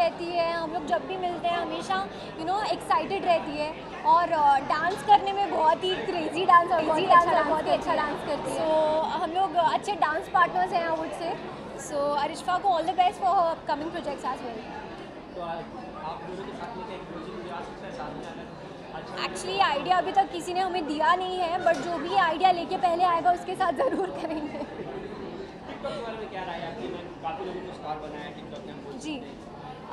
रहती है हम लोग जब भी मिलते हैं हमेशा यू नो एक्साइटेड रहती है और डांस करने में बहुत ही क्रेजी डांस और बहुत ही अच्छा डांस करती है सो so, हम लोग अच्छे डांस पार्टनर्स हैं I would say so Arishfa को all the best for her upcoming projects as well actually idea अभी तक किसी ने हमें दिया नहीं है बट जो भी आइडिया लेके पहले आएगा उसके साथ ज़रूर करेंगे जी